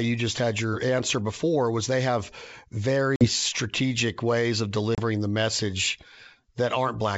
you just had your answer before was they have very strategic ways of delivering the message that aren't black